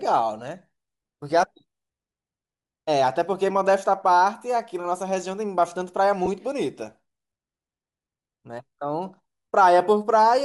legal, né? Porque, a- é, até porque, modesta parte, aqui na nossa região tem bastante praia muito bonita, né? Então, praia por praia,